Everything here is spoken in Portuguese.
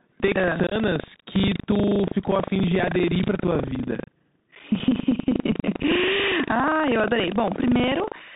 texanas ah. que tu ficou afim de aderir pra tua vida? ah, eu adorei. Bom, primeiro